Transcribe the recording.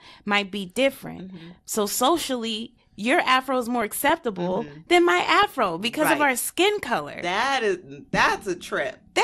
might be different. Mm-hmm. So socially, your afro is more acceptable mm-hmm. than my afro because right. of our skin color. That is that's a trip.